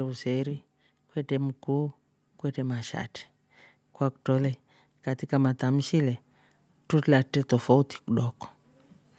useri, kwetre mkuu. kwetre mashati kwakutro le katika matamshi le tulatre tofauti kidoko